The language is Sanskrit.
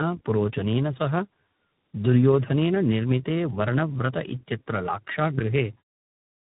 पुरोचनेन सह, दुर्योधनेन निर्मिते वर्णव्रत इत्यत्र लाक्षागृहे